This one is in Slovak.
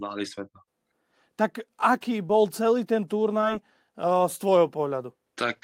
zvládli sme to. Tak aký bol celý ten turnaj uh, z tvojho pohľadu? Tak